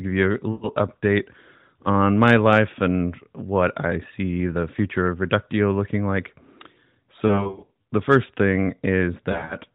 give you a update on my life and what I see the future of Reductio looking like. So, the first thing is that